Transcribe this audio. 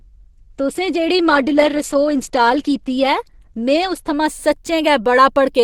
तुसें जेह्ड़ी माड्युलर रसोऽ इंस्टाल कीती ऐ, में उस थमां सच्चैं गै बड़ा भड़के